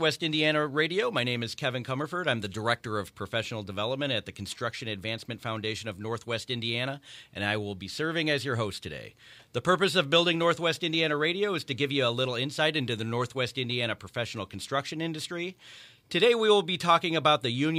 Indiana Radio. My name is Kevin Comerford. I'm the Director of Professional Development at the Construction Advancement Foundation of Northwest Indiana, and I will be serving as your host today. The purpose of Building Northwest Indiana Radio is to give you a little insight into the Northwest Indiana professional construction industry. Today, we will be talking about the Union